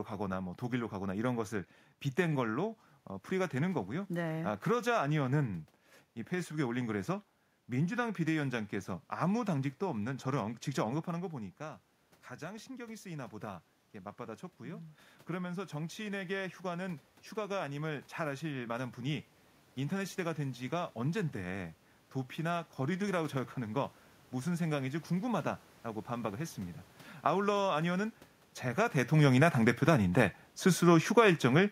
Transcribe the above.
가거나 뭐 독일로 가거나 이런 것을 빗댄 걸로 어, 풀이가 되는 거고요. 네. 아, 그러자 아니어는 이 페이스북에 올린 글에서 민주당 비대위원장께서 아무 당직도 없는 저를 엉, 직접 언급하는 거 보니까 가장 신경이 쓰이나 보다. 이렇게 맞받아 쳤고요. 음. 그러면서 정치인에게 휴가는 휴가가 아님을 잘 아실 만한 분이 인터넷 시대가 된 지가 언젠데 도피나 거리두기라고 저역하는 거 무슨 생각인지 궁금하다라고 반박을 했습니다. 아울러 아니오는 제가 대통령이나 당대표도 아닌데 스스로 휴가 일정을